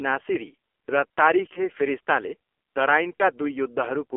नासिरी र तारिख ए फिरिस्ताले तराइनका दुई युद्धहरूको